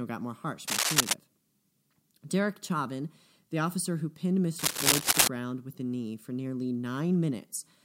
got more harsh, more punitive. Derek Chauvin, the officer who pinned Mr. Floyd to the ground with a knee for nearly nine minutes